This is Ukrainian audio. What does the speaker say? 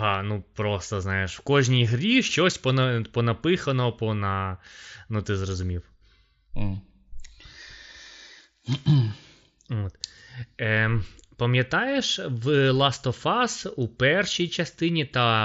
Ну просто знаєш, в кожній грі щось понапихано, пона. Ну, ти зрозумів. Mm. От. Е, Пам'ятаєш, в Last of Us у першій частині та